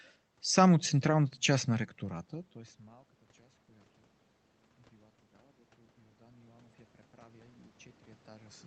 Само централната част на ректората, т.е. малката част, която е била тогава, дето Йордан Миланов я преправя и от 4 етажа с